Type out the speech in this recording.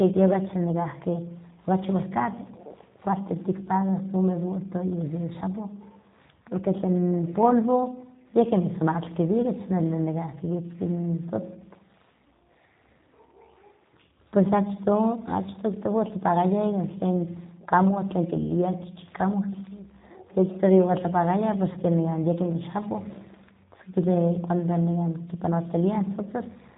yeh okachi nekahki, okachi wehkawa, kualtis tikpakas ome bultoh ika yen xapo, porque tlen polvo yeh como son atl kiwika, yeh machneli nelah kikitzki n tzotzoltih. Pues achtoh, achtoh kihtowa otlapakawah ika se n kamohtli kiliah chichikamohtli, yeh kihtowa ika otlapakayah porque nekan yeh kemih xapoh, tos ke cuando nekan kipanoltiliah n tzotzol